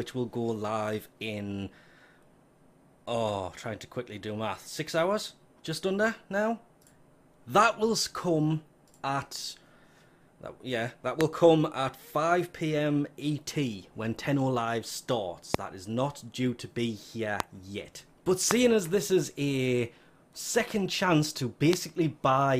which will go live in. Oh, trying to quickly do math. Six hours? Just under now? That will come at. That, yeah, that will come at 5 pm ET when Tenno Live starts. That is not due to be here yet. But seeing as this is a second chance to basically buy